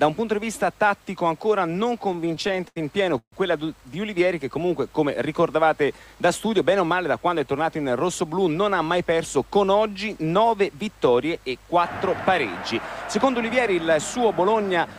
da un punto di vista tattico ancora non convincente in pieno quella di Olivieri che comunque come ricordavate da studio bene o male da quando è tornato in rosso-blu non ha mai perso con oggi 9 vittorie e 4 pareggi secondo Olivieri il suo Bologna